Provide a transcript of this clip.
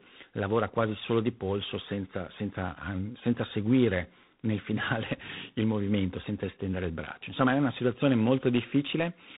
lavora quasi solo di polso senza, senza, senza seguire nel finale il movimento senza estendere il braccio. Insomma è una situazione molto difficile.